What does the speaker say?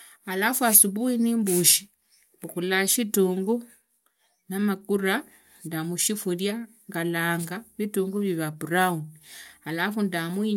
alafu asubui nimbushi. mbugula shitungu namagura nda mushifuria ngavanga vitunguru vivaa brown alafu ndamu